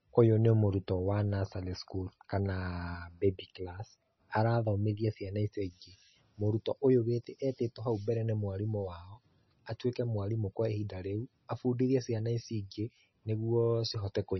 Ũyũ nĩ mũrutũo wa nursery school kana [cs [baby class. Arathomithia ciana icio ingĩ. Mũrutũo ũyũ etĩtũo hau mbere nĩ mwarimũ wao, atuĩke mwarimũ kwa ihinda rĩu, abundithie ciana ici ingĩ nĩguo cihote